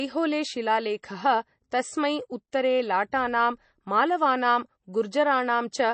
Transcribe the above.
ऐहोलेशिलालेखः तस्मै, उत्तरे लाटानां, मालवानां, गुर्जराणां च